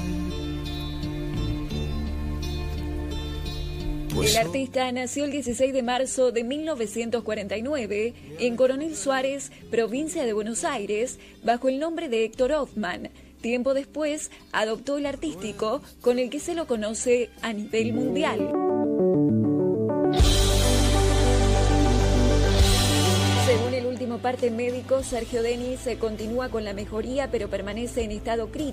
Pues. el artista nació el 16 de marzo de 1949 en Coronel Suárez, provincia de Buenos Aires, bajo el nombre de Héctor Hoffman. Tiempo después adoptó el artístico con el que se lo conoce a nivel mundial. Según el último parte médico, Sergio Denis se continúa con la mejoría pero permanece en estado